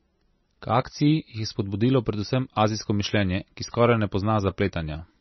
K akciji jih je spodbudilo predvsem azijsko mišljenje, ki skoraj ne pozna zapletanja.